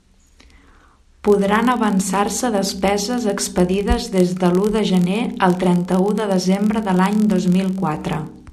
Podran avançar-se despeses expedides des de l'u de gener al trenta-u de desembre de l'any dos mil quatre.